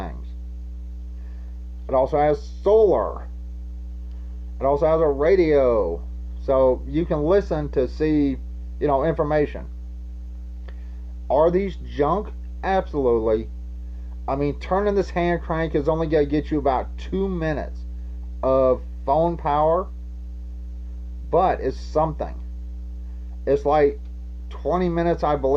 things. It also has solar. It also has a radio. So you can listen to see, you know, information. Are these junk? Absolutely. I mean, turning this hand crank is only going to get you about two minutes of phone power, but it's something. It's like 20 minutes, I believe,